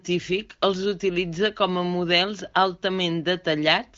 científic els utilitza com a models altament detallats